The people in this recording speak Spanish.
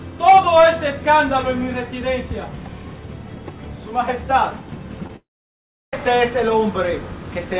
en mi residencia. Su Majestad, este es el hombre que se